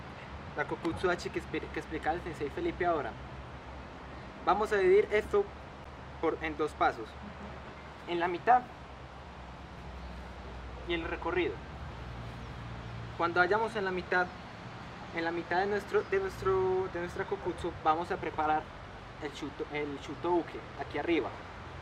La kokutsu que, que explicaba el sensei Felipe ahora. Vamos a dividir esto por, en dos pasos. En la mitad y el recorrido. Cuando vayamos en la mitad, en la mitad de, nuestro, de, nuestro, de nuestra kokutsu vamos a preparar el chuto, el aquí arriba.